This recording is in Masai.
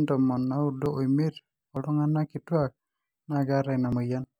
ntomon naudo oimiet ltunganak kituak naa keeta ina moyian